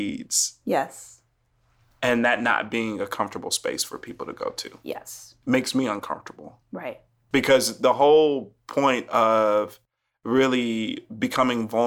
deeds. Yes. And that not being a comfortable space for people to go to. Yes. Makes me uncomfortable. Right. Because the whole point of really becoming